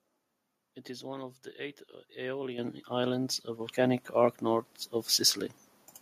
It is one of the eight Aeolian Islands, a volcanic arc north of Sicily.